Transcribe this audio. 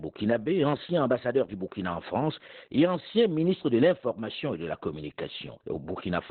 burkinabé, ancien ambassadeur du Burkina en France et ancien ministre de l'Information et de la Communication au Burkina